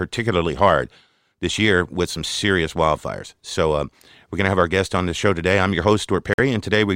particularly hard this year with some serious wildfires. So uh, we're going to have our guest on the show today. I'm your host, Stuart Perry, and today we've